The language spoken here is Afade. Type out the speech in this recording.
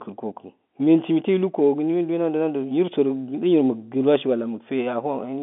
makrkoku men si mitelh kogu nijo juwe nanjo nan jo yirso ju kinne yirol wasi wala mute aho ehin